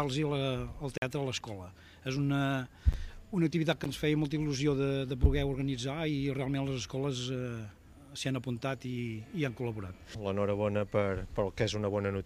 el teatre a l'escola. És una, una activitat que ens feia molta il·lusió de, de poder organitzar i realment les escoles... Eh, s'hi han apuntat i, i han col·laborat. L'enhorabona per, el que és una bona